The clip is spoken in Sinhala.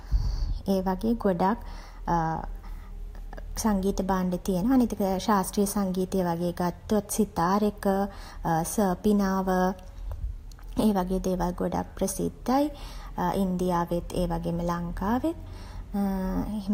ඒ වගේ ගොඩක් සංගීත භාණ්ඩ තියෙනවා. අනිත් එක ශාස්ත්‍රීය සංගීතය වගේ ගත්තොත් සිතාර් එක සර්පිනාව ඒ වගේ දේවල් ගොඩක් ප්‍රසිද්ධයි ඉන්දියාවෙත් ඒ වගේම ලංකාවෙත් එහෙම